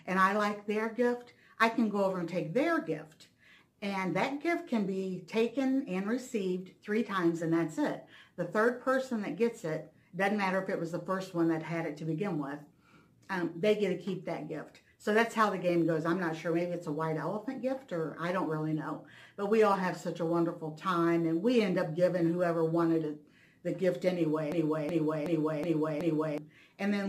and I like their gift, I can go over and take their gift. And that gift can be taken and received three times and that's it. The third person that gets it doesn't matter if it was the first one that had it to begin with. Um, they get to keep that gift. So that's how the game goes. I'm not sure. Maybe it's a white elephant gift or I don't really know. But we all have such a wonderful time and we end up giving whoever wanted it, the gift anyway. fun. And then